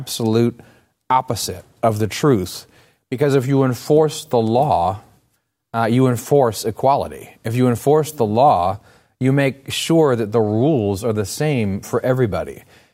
absolute opposite of the truth. Because if you enforce the law, uh, you enforce equality. If you enforce the law, you make sure that the rules are the same for everybody.